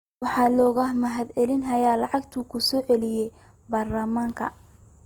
Waxaa looga mahadceliyey lacagta uu ku soo celiyay baarlamaanka.